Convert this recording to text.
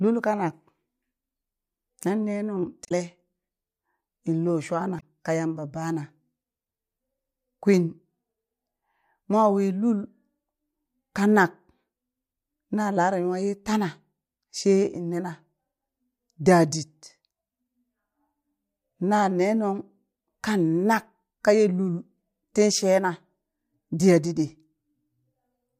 Lul kanak nan ne nung inlo shwana ka Yamba bana kwin mo wi lul kanak na lare naw ye tana she innena da dit na ne nung kanak kaye lul tin shena diya ditdi